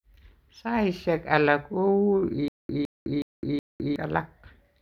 Saisyek alak ko ui alak